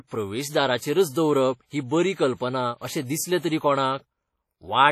प्रवेशदाराचेरच दवरप ही बरी कल्पना अशें दिसलें तरी कोणाक? वाट